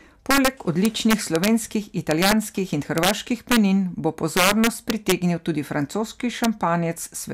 Poleg odličnih slovenskih, italijanskih in hrvaških penin bo pozornost pritegnil tudi francoski šampanjec